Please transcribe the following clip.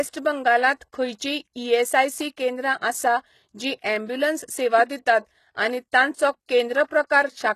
west बंगालांत खंयचींय ESIC केंद्रां आसा जीं ॲम्ब्युलन्स सेवा दितात आनी तांचो केंद्र प्रकार